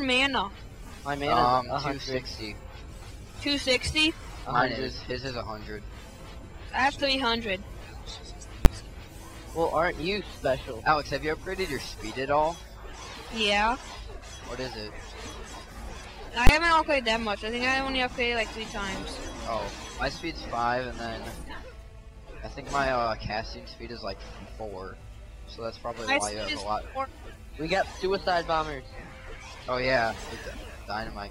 mana? My mana um, 260. 260? Mine is. His is 100. I have 300. Well, aren't you special? Alex, have you upgraded your speed at all? Yeah. What is it? I haven't upgraded that much. I think I only upgraded like three times. Oh, my speed's five, and then I think my uh, casting speed is like four, so that's probably why you have a lot. Four. We got suicide bombers. Oh yeah, dynamite